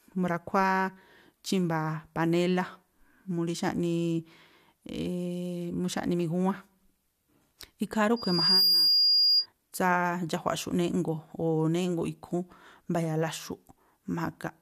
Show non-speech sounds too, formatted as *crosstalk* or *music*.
mu̱ra̱khuáá chímba̱a̱ panélá, mu rí xániii *hesitation* mu xáꞌni migúwán, ikhaa rúꞌkhui̱ ma̱jánaa tsáá dxájuaꞌxu̱ꞌ jnéꞌngo̱o̱, o̱ jnéꞌngo̱ ikhúún, mba̱ya̱a̱la xu̱ꞌ ma̱ga̱nꞌ.